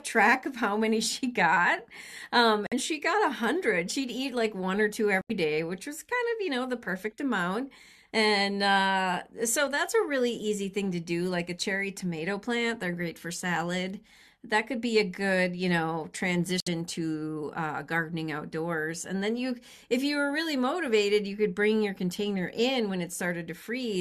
track of how many she got. Um, and she got a hundred. She'd eat like one or two every day, which was kind of, you know, the perfect amount. And uh, so that's a really easy thing to do, like a cherry tomato plant. They're great for salad. That could be a good, you know, transition to uh, gardening outdoors. And then you if you were really motivated, you could bring your container in when it started to freeze